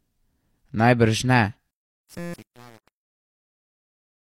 Najbrž ne, sem si kmalu priznala.